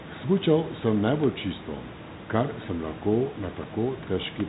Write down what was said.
Smučal sem najbolj čisto, kar sem lahko na tako težki